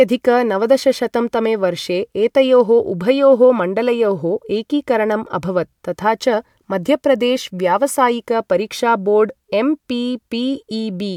नवदशशतं तमे वर्षे एतयोः उभयोः मण्डलयोः एकीकरणम् अभवत् तथा च मध्यप्रदेश व्यावसायिक परीक्षा बोर्ड् एम्.पी.पी.ई.बी